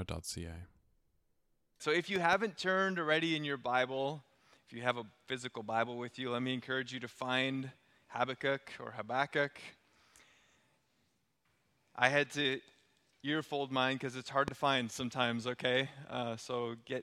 So, if you haven't turned already in your Bible, if you have a physical Bible with you, let me encourage you to find Habakkuk or Habakkuk. I had to earfold mine because it's hard to find sometimes, okay? Uh, so, get